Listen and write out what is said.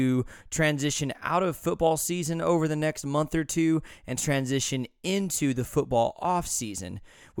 transition out of football season over the next month or two and transition into the football off season,